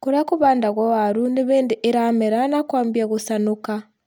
Kũrĩa kũhandagwo waru nĩhĩndi iramera na kwambia gũcanũka